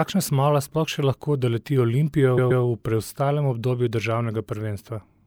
Kakšna smola sploh še lahko doleti Olimpijo v preostalem obdobju državnega prvenstva?